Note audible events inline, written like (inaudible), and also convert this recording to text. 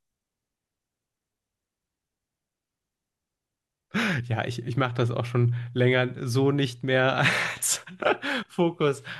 Ja, ich, ich mache das auch schon länger so nicht mehr als (laughs) Fokus,